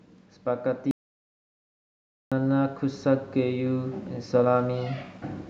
Spaghetti Nanakusa Gayu and Salami